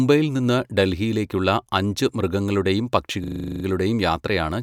മുംബൈയിൽ നിന്ന് ഡൽഹിയിലേക്കുള്ള അഞ്ച് മൃഗങ്ങളുടെയും പക്ഷികളുടെയും യാത്രയാണ്